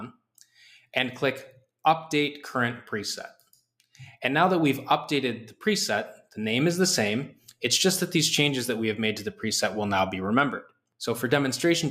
and click Update Current Preset. And now that we've updated the preset, the name is the same, it's just that these changes that we have made to the preset will now be remembered. So for demonstration